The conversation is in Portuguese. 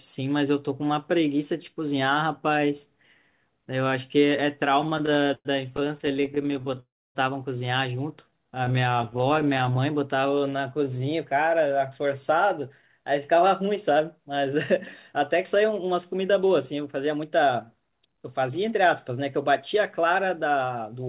assim, mas eu tô com uma preguiça de cozinhar, rapaz. Eu acho que é trauma da, da infância ali que me botavam cozinhar junto. A minha avó e minha mãe botavam na cozinha, cara, era forçado. Aí ficava ruim, sabe? Mas até que saiu umas comidas boas, assim. Eu fazia muita. Eu fazia entre aspas, né? Que eu batia a clara da, do